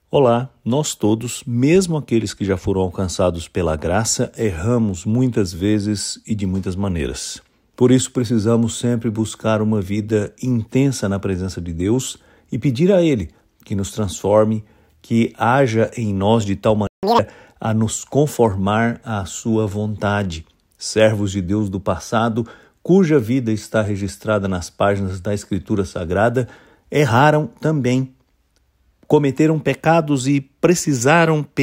Olá, nós todos, mesmo aqueles que já foram alcançados pela graça, erramos muitas vezes e de muitas maneiras. Por isso, precisamos sempre buscar uma vida intensa na presença de Deus e pedir a Ele que nos transforme, que haja em nós de tal maneira a nos conformar à Sua vontade. Servos de Deus do passado, cuja vida está registrada nas páginas da Escritura Sagrada, erraram também cometeram pecados e precisaram